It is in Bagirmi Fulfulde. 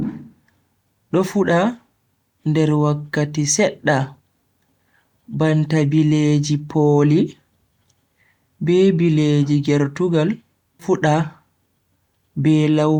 do fuda nder wakkati sedda banta bileeji pooli, be bileeji gertugaal fuda be lau